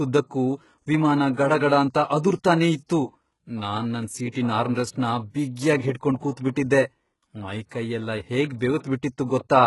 ಹಾರಾಟ್ದುದ್ದಕ್ಕೂ ವಿಮಾನ ಗಡಗಡಾಂತ ಅದುರ್ತಾನೇ ಇತ್ತು, ನಾನ್ ನನ್ ಸೀಟಿನ್ ಆರ್ಮ್ರೆಸ್ಟ್ಸ್ನ ಬಿಗ್ಯಾಗ್ ಹಿಡ್ಕೊಂಡ್ ಕೂತ್ಬಿಟಿದ್ದೆ. ಮೈಕೈಯೆಲ್ಲ ಹೇಗ್ ಬೆವ್ತ್ಬಿಟಿತ್ತು ಗೊತ್ತಾ..